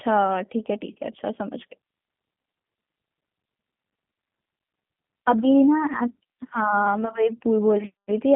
अच्छा ठीक है ठीक है अच्छा समझ अभी ना ac- हाँ मैं वही पूल बोल रही थी